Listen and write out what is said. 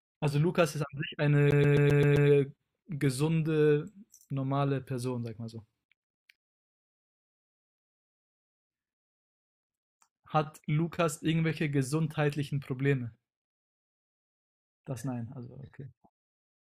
Also Lukas ist an sich eine gesunde, normale Person, sag mal so. Hat Lukas irgendwelche gesundheitlichen Probleme? Das nein, also okay.